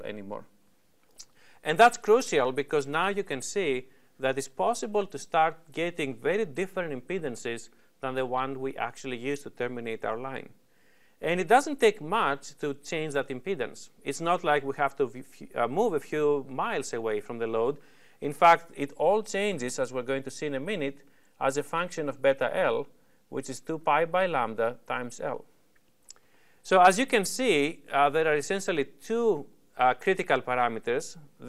anymore. And that's crucial because now you can see that it's possible to start getting very different impedances than the one we actually use to terminate our line. And it doesn't take much to change that impedance. It's not like we have to uh, move a few miles away from the load. In fact, it all changes, as we're going to see in a minute, as a function of beta L, which is 2 pi by lambda times L. So as you can see, uh, there are essentially two uh, critical parameters, the